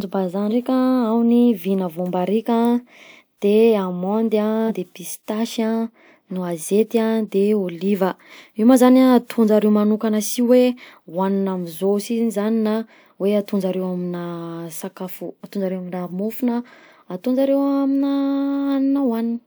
voanjombazaha ndraika a: ao ny vina voambariaka, de amandeha de pistasy a, noisety, de ôliva, io ma zany ataonjareo magnokana si hoe hoagnina amzao si io zany na hoe ataonjareo aminà sakafo, ataonjare aminà mofo na ataonjareo aminà hagnina hoagnina.